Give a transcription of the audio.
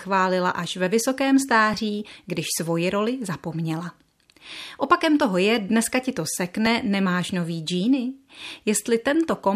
chválila až ve vysokém stáří, když svoji roli zapomněla. Opakem toho je, dneska ti to sekne, nemáš nový džíny, Jestli tento